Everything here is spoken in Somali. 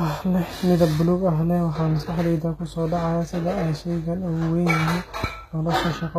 ah leh, waxa maskaxda ku soo dhacaya sida ay shaygan ugu weyn yahay nolosha shaqo